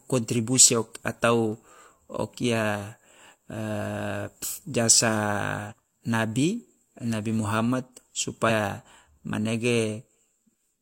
kontribusi o- atau o kia jasa nabi, nabi muhammad supaya manege